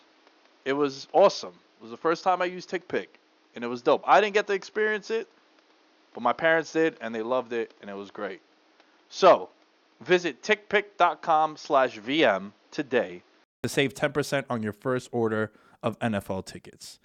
It was awesome. It was the first time I used TickPick, and it was dope. I didn't get to experience it, but my parents did, and they loved it, and it was great. So, Visit tickpick.com slash VM today to save 10% on your first order of NFL tickets.